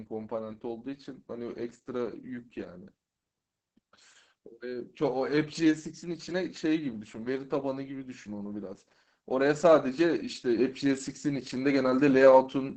komponent olduğu için hani ekstra yük yani. E, Çok, o AppGSX'in içine şey gibi düşün. Veri tabanı gibi düşün onu biraz. Oraya sadece işte AppGSX'in içinde genelde layout'un